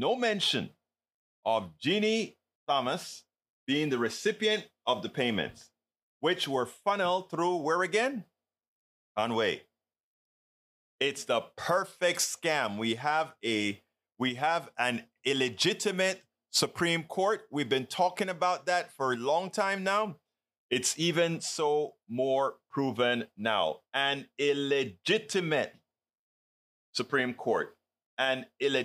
no mention of Ginni Thomas being the recipient of the payments, which were funneled through where again? Conway. It's the perfect scam. We have a we have an illegitimate Supreme Court. We've been talking about that for a long time now. It's even so more proven now. An illegitimate Supreme Court. An